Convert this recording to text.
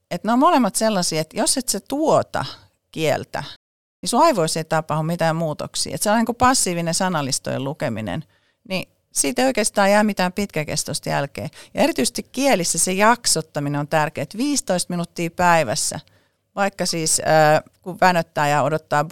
että ne on molemmat sellaisia, että jos et sä tuota – kieltä, niin sun aivoissa ei tapahdu mitään muutoksia. Et se on niin kuin passiivinen sanalistojen lukeminen, niin siitä ei oikeastaan jää mitään pitkäkestoista jälkeen. Ja erityisesti kielissä se jaksottaminen on tärkeää, 15 minuuttia päivässä, vaikka siis äh, kun vänöttää ja odottaa